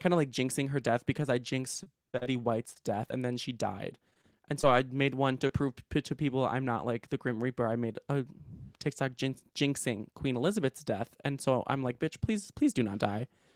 kind of like jinxing her death because I jinxed Betty White's death and then she died. And so I made one to prove p- to people I'm not like the Grim Reaper. I made a TikTok jinx- jinxing Queen Elizabeth's death. And so I'm like, bitch, please, please do not die.